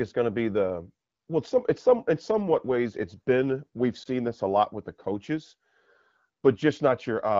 it's going to be the well, some it's some in somewhat ways it's been we've seen this a lot with the coaches, but just not your